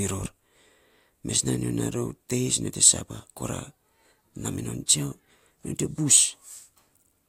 miror mes kainy nyo te na teis nyo te sab a kora na minon tsau nyo te bus.